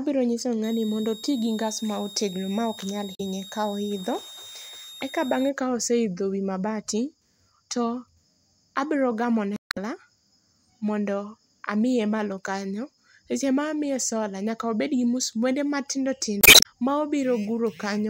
abonyiso ng'ani mondo otii gi ngas ma otegno ma oknyal hinye kaoidho. Eka bang'e ka oseidho wii mabati to abro gamone solar mondo amie malo kanyo. E seche ma amie solar nyaka obed gi msumwende matindo tindo maobiro guro kanyo